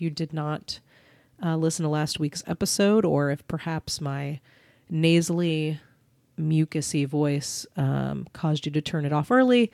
you did not uh, listen to last week's episode, or if perhaps my nasally mucusy voice um, caused you to turn it off early.